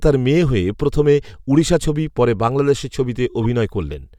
মেয়ে হয়ে প্রথমে ঊড়িষার ছবি পরে বাংলাদেশের ছবিতে অভিনয় করলেন